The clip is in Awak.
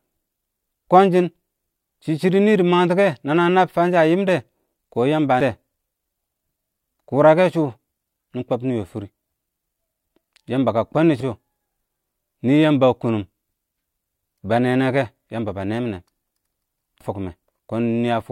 kwən shɪn shɪn shɪdɔ nɪ məntɛ kɛ nə nə ə nəbb ɪng fəngshɛ ə yɪmdɛ, kɔ Yəmbə ə nɛdɛ, kʊrəkɛ ə shʊm, nɪ kɔob nɪ yɔ fɪrɪ, Yəmbə kə kɔnnɪ shʊ, nɪ Yəmbə ə kʊng bə nɛɛ-nɛɛ kɛ yəmbə bə nɛɛn-nɛɛn fʊkmɪnɛ, kɔɔn nɪ ə